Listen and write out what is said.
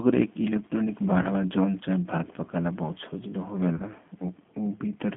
कुकर एक इलेक्ट्रोनिक भाडाबा जौन चाही भात पकाएला बहुत सजिलो होवेला उभितर